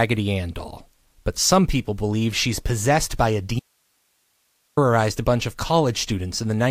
Raggedy Ann doll, but some people believe she's possessed by a demon terrorized a bunch of college students in the